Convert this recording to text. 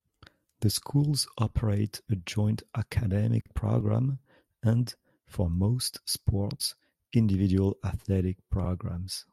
The schools operate a joint academic program and, for most sports, individual athletic programs.